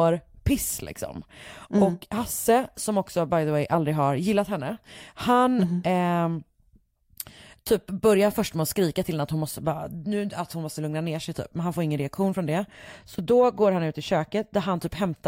piss liksom. Mm. Och Hasse, som också by the way aldrig har gillat henne, han mm. eh, typ börjar först med att skrika till henne att hon måste, bara, nu, att hon måste lugna ner sig typ, men han får ingen reaktion från det. Så då går han ut i köket där han typ hämtar,